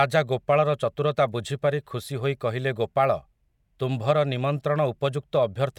ରାଜା ଗୋପାଳର ଚତୁରତା ବୁଝି ପାରି ଖୁସି ହୋଇ କହିଲେ ଗୋପାଳ, ତୁମ୍ଭର ନିମନ୍ତ୍ରଣ ଉପଯୁକ୍ତ ଅଭ୍ୟର୍ଥନା